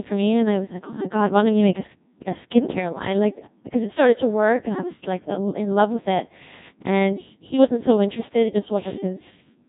for me and i was like oh my god why don't you make a, a skincare line like because it started to work and i was like uh, in love with it and he, he wasn't so interested it just wasn't his